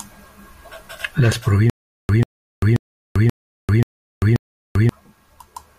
Las provincias